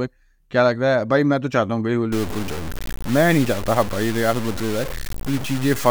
तुम्हें क्या लगता है भाई मैं तो चाहता हूँ भाई वो लिवरपूल ज्वाइन मैं नहीं चाहता हाँ भाई रियाल बदले आए क्योंकि चीज़ें